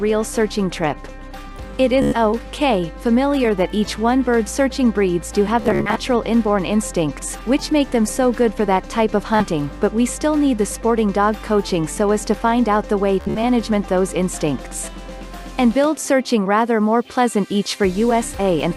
real searching trip. It is okay familiar that each one bird searching breeds do have their natural inborn instincts, which make them so good for that type of hunting, but we still need the sporting dog coaching so as to find out the way to management those instincts. And build searching rather more pleasant each for USA and